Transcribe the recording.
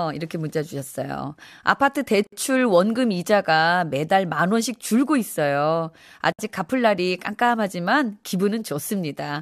이렇게 문자 주셨어요. 아파트 대출 원금 이자가 매달 만 원씩 줄고 있어요. 아직 갚을 날이 깜깜하지만 기분은 좋습니다.